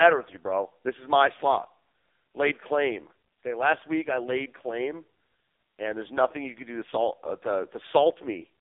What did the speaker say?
matter with you, bro? This is my slot. Laid claim. Okay, last week I laid claim, and there's nothing you can do to salt uh, to, to salt me.